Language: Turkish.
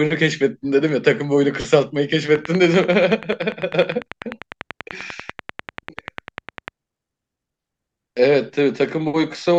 boyunu keşfettin dedim ya. Takım boyunu kısaltmayı keşfettin dedim. Evet tabii takım boyu kısa